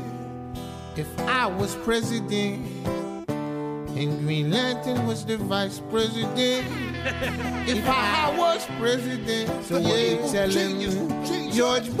if I was president and Green Lantern was the vice president. if I, was president, so yeah, telling you, George